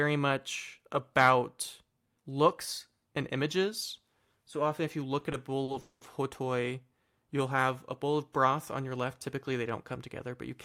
very much about looks and images. So often, if you look at a bowl of hotoi, you'll have a bowl of broth on your left. Typically, they don't come together, but you